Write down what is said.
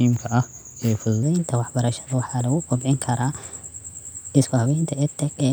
muhiimka ah ee fududaynta waxbarashada waxaa lagu kobcin karaa isku-habaynta EdTech ee